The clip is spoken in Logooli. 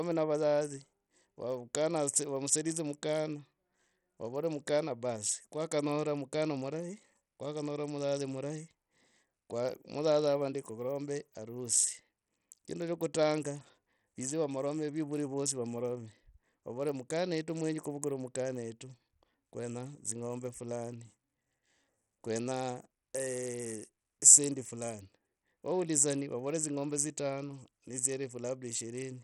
na wazazi. vo mukana aseritse mukana. vavore mukana. Baas kwakanyora mukana murahi kwakanyora myzazi muzazi murahi kwa muzazi avandiko kurombe harusi. kindu vyo katanga yidz. vamorome vivuli vosi vamorome vavoro mkana etu mwenyi kuvukura mkanaetu kwenya zing'ombe fulani, kwenya zisendi. fulani vaulisani vavore zing'ombe zitano ne dzielfu labda ishirini.